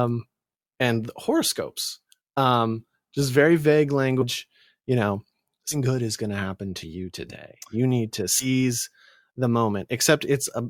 um and horoscopes. Um, just very vague language, you know, good is going to happen to you today. You need to seize the moment. Except it's a, um,